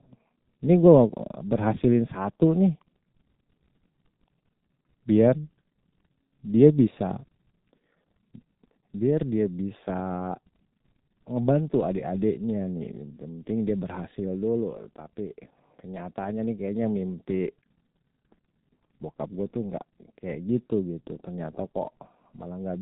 ini gue berhasilin satu nih biar dia bisa biar dia bisa ngebantu adek adeknya nih penting dia berhasil dulu tapi kenyataannya nih kayaknya mimpi bokap gue tuh gak kayak gitu gitu ternyata kok malah gak